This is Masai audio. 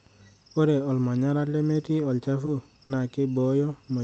Ore olmanyara lemetii olchafu naa keibooyo